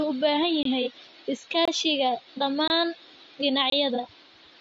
u baahan yahay iskaashiga dhammaan dhinacyada.